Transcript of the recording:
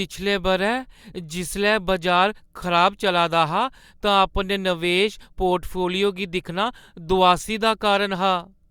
पिछले बʼरै जिसलै बजार खराब चला दा हा तां अपने नवेश पोर्टफोलियो गी दिक्खना दुआसी दा कारण हा।